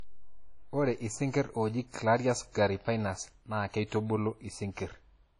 ore isinkir ooji clarias gariepinus naa keitubulu isinkir